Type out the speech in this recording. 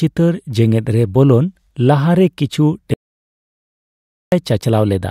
ᱪᱤᱛᱟᱹᱨ ᱡᱮᱸᱜᱮᱫᱨᱮ ᱵᱚᱞᱚᱱ ᱞᱟᱦᱟᱨᱮ ᱠᱤᱪᱷᱩ ᱪᱟᱨᱪᱟᱞᱟᱣ ᱞᱮᱫᱟ